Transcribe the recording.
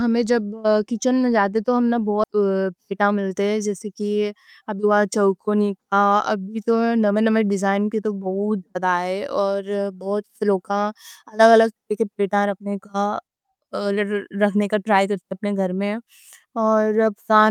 ہمیں جب کچن جاتے تو ہمناں بہت پلیٹاں ملتے ہیں۔ جیسے کہ ابھی وہاں چوکونی، ابھی تو نئے نئے ڈیزائن تو بہت زیادہ ہیں۔ کے تو بہت زیادہ ہیں، اور بہت لوگاں الگ الگ پلیٹاں رکھنے کا ٹرائی کرتے ہیں اپنے گھر میں۔ اور سانے